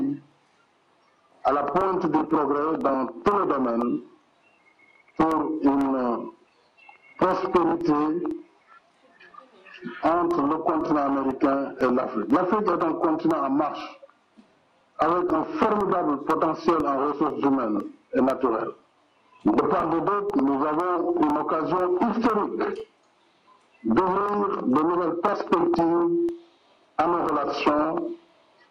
à la pointe du progrès dans tous les domaines pour une euh, prospérité entre le continent américain et l'Afrique. L'Afrique est un continent en marche, avec un formidable potentiel en ressources humaines et naturelles. De part de d'autres, nous avons une occasion historique d'ouvrir de nouvelles perspectives à nos relations